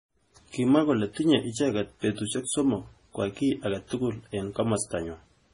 Kimwa kole tinyei icheket betushek somok. kwai ki age tugul eng kimosta nywa.